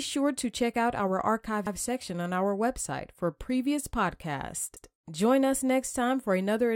sure to check out our archive section on our website for previous podcasts. Join us next time for another